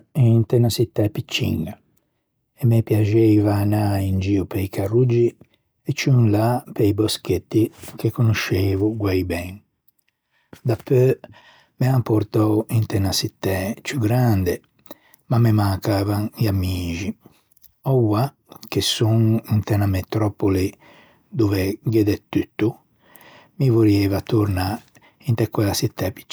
inte unna çittæ piccin-a e me piaxeiva anâ in gio pe-i carroggi e ciù in là pe-i boschetti che conosceivo guæi ben. Dapeu me an portou inte unna çittæ ciù grande ma me mancavan i amixi. Oua che son inte unna metropoli dove gh'é de tutto, mi vorrieiva tornâ inte quella çittæ